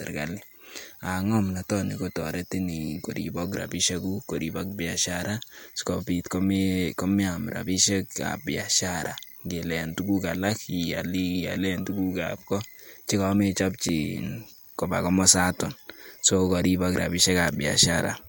serkali.Ng'omnatanin ko toretin koribok rapishekuk, koribok biashara sikobit ko meam rapishekab biashara ngele en tukuk nial ialen tukuk ab koot chika mechopchi koba komosatak. Sogoi ko karibok rapishekab biashara